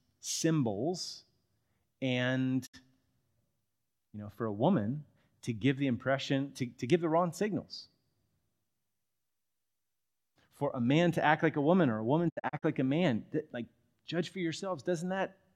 symbols and you know for a woman to give the impression to, to give the wrong signals for a man to act like a woman or a woman to act like a man like judge for yourselves doesn't that